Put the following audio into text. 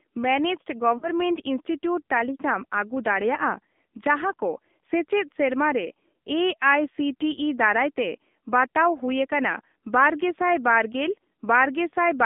managed government institute ᱛᱟᱞᱤᱠᱟᱢ ᱟᱹᱜᱩ ᱫᱟᱲᱮᱭᱟᱜᱼᱟ ᱡᱟᱸᱦᱟ ᱠᱚ ᱥᱮᱪᱮᱫ ᱥᱮᱨᱢᱟ ᱨᱮ ᱮᱟᱭᱥᱤᱴᱤᱤ ᱫᱟᱨᱟᱭᱛᱮ ᱵᱟᱛᱟᱣ ᱦᱩᱭ ᱟᱠᱟᱱᱟ ᱵᱟᱨᱜᱮᱥᱟᱭ ᱵᱟᱨᱜᱮᱞᱼᱵᱟᱨᱜᱮᱥᱟᱭ